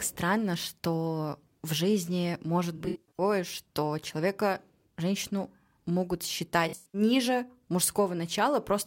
странно, что в жизни может быть такое, что человека, женщину могут считать ниже мужского начала просто